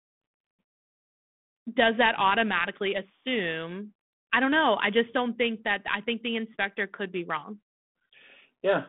does that automatically assume? I don't know. I just don't think that I think the inspector could be wrong. Yeah.